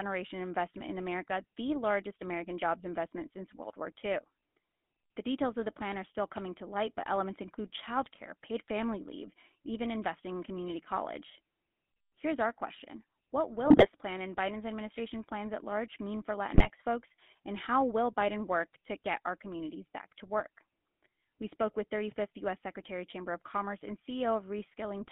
generation investment in America, the largest American jobs investment since World War II. The details of the plan are still coming to light, but elements include childcare, paid family leave, even investing in community college. Here's our question What will this plan and Biden's administration plans at large mean for Latinx folks, and how will Biden work to get our communities back to work? We spoke with 35th U.S. Secretary Chamber of Commerce and CEO of reskilling